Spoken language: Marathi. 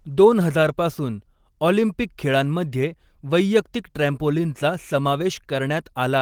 दोन हजार पासून, ऑलिम्पिक खेळांमध्ये वैयक्तिक ट्रॅम्पोलिनचा समावेश करण्यात आला